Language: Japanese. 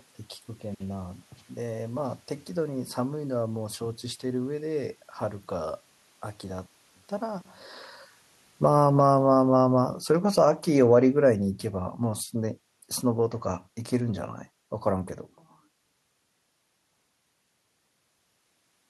て聞くけんな。で、まあ適度に寒いのはもう承知してる上で、春か秋だったら、まあまあまあまあまあ、それこそ秋終わりぐらいに行けば、もうすね、スノボとか行けるんじゃないわからんけど。